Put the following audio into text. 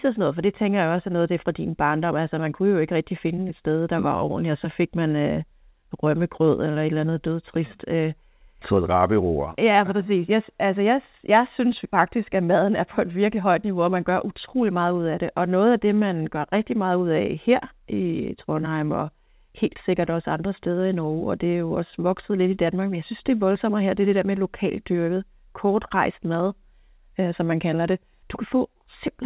og sådan noget, for det tænker jeg også er noget det er fra din barndom, altså man kunne jo ikke rigtig finde et sted, der var mm. ordentligt, og så fik man øh, rømmegrød eller et eller andet dødtrist. Øh, Toleranceroer. Ja, præcis. Jeg, altså, jeg, jeg synes faktisk, at maden er på et virkelig højt niveau, og man gør utrolig meget ud af det. Og noget af det, man gør rigtig meget ud af her i Trondheim, og helt sikkert også andre steder i Norge, og det er jo også vokset lidt i Danmark, men jeg synes, det er voldsommere her, det er det der med lokalt dyrket, kortrejst mad, øh, som man kalder det. Du kan få simpelthen